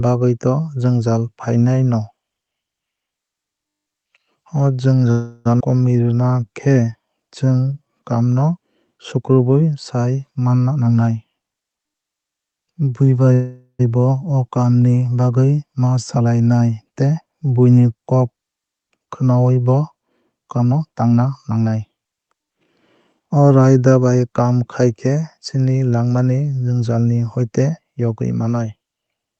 bagwui to jwngjal fainai no. O jwngjal komirwna khe chwng kaam no sukrubui sai manna nangnai. Bui bai bo o kaam ni bagwui ma salai nai tei buini kok khwnawui bo kaam no tanga nangnai. O raida bai kaam khaikhe chini langma ni jwngjal ni hoite yogwui manai.